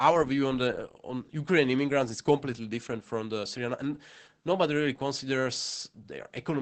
our view on the on Ukrainian immigrants is completely different from the Syrian, and nobody really considers their economic